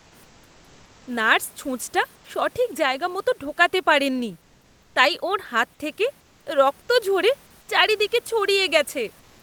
Nurse ছুঁচটা সঠিক জায়গামতো ঢোকাতে পারেননি, তাই ওঁর হাত থেকে রক্ত ঝরে চারদিকে ছড়িয়ে গেছে।